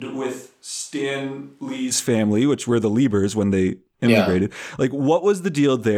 with Stan Lee's family, which were the Liebers when they immigrated. Yeah. Like, what was the deal there?